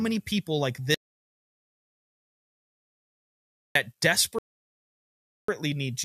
many people like this that desperately need